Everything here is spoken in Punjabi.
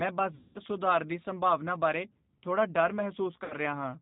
ਮੈਂ ਬਾਜ਼ਾਰ ਸੁਧਾਰ ਦੀ ਸੰਭਾਵਨਾ ਬਾਰੇ ਥੋੜ੍ਹਾ ਡਰ ਮਹਿਸੂਸ ਕਰ ਰਿਹਾ ਹਾਂ।